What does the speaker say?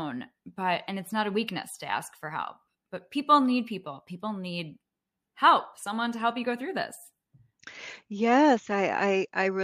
own. But and it's not a weakness to ask for help. But people need people. People need help. Someone to help you go through this. Yes, I I, I really